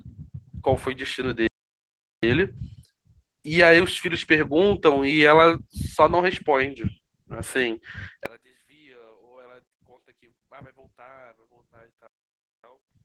qual foi o destino dele. E aí os filhos perguntam e ela só não responde. Assim, ela desvia ou ela conta que ah, vai voltar, vai voltar e tal, pra tentar